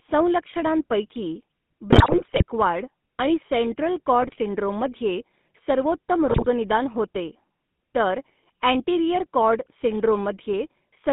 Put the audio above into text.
संलक्षणांपैकी, Brown Sequard आणि central cord सिंड्रोममध्ये सर्वोत्तम रोगनिदान होते तर अँटीरियर कॉर्ड सिंड्रोममध्ये